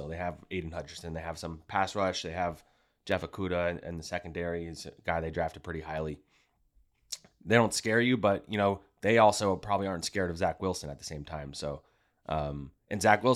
They have Aidan Hutchinson. They have some pass rush. They have Jeff Okudah and, the secondary is a guy they drafted pretty highly. They don't scare you, but you know they also probably aren't scared of Zach Wilson at the same time. So um, and Zach Wilson,